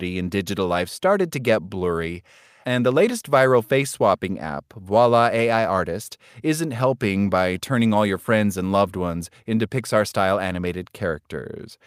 and digital life started to get blurry. And the latest viral face swapping app, Voila AI Artist, isn't helping by turning all your friends and loved ones into Pixar style animated characters,